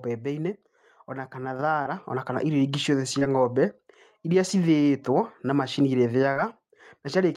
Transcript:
mbembe-inĩ, ona kana thara, ona kana irio ingĩ ciothe cia ng'ombe. Irĩa cithĩĩtwo na macini ĩrĩa ĩthĩaga. Na ciarĩkio